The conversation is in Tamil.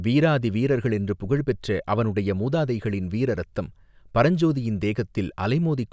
வீராதி வீரர்களென்று புகழ் பெற்ற அவனுடைய மூதாதைகளின் வீர இரத்தம் பரஞ்சோதியின் தேகத்தில் அலை மோதிக்கொண்டு